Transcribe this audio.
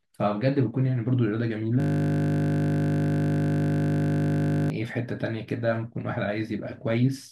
فبجد بتكون يعني برضو رياضة جميلة ايه في حتة تانية كده ممكن واحد عايز يبقى كويس